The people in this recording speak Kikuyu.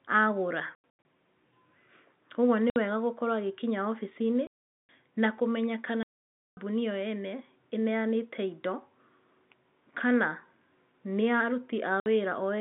agũra. Koguo nĩ wega gũkorwo agĩkinya ofici-inĩ na kũmenya kana kambuni ĩyo ene ĩneanĩte indo kana nĩ aruti a wĩra o